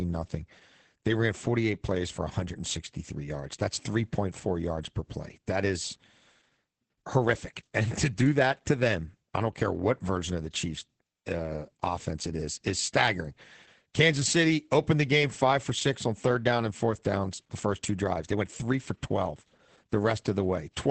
nothing, they ran forty eight plays for one hundred and sixty three yards. That's three point four yards per play. That is horrific, and to do that to them I don't care what version of the Chiefs uh, offense it is, is staggering. Kansas City opened the game five for six on third down and fourth downs the first two drives. They went three for 12 the rest of the way.